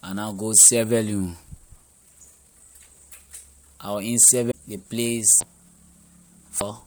I na go sierra leone I was in sierra ley place fiador